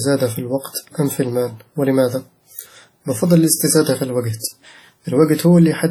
في الوقت أم في المال؟ ولماذا؟ بفضّل الاستزادة في الوقت الوقت هو اللي يحدد